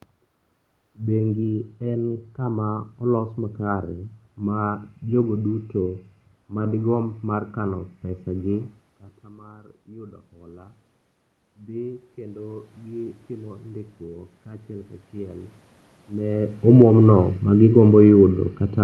Bengi en kama olos makare ma jogo duto madigomb mar kano pesagi kata mar yudo hola, dhi kendo gitimo ndikruok kachiel kachiel ne omuomno magigombo yudo kata